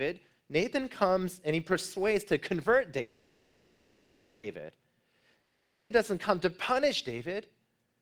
Nathan comes and he persuades to convert David. doesn't come to punish David,